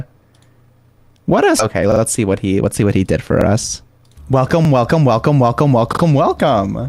What a Okay, let's see what he let's see what he did for us. Welcome, welcome, welcome, welcome, welcome, welcome.